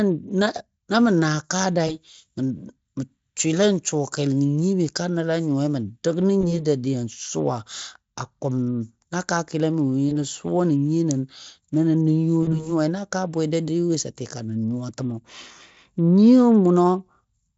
namə na kaa daai, mə swɨlen suwa kel nən nyiyo mi ka nəl a nyuwai mə dəg nən nyiyo dadiya n suwa a kʊm na kaa kɨlami woi nə suwa nən nyiyo nən nənən nə yo nyuwai na kaa bwe dadiya woi sə a tikanən nyuwa təmo. Nyiyo mʊnɔ